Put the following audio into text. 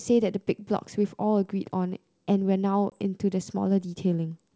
say that the big blocks we've all agreed on and we're now into the smaller detailing